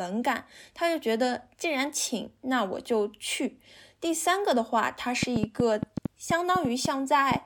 冷感，他就觉得既然请，那我就去。第三个的话，他是一个相当于像在